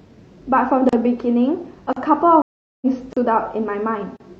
but from the beginning a couple of things stood out in my mind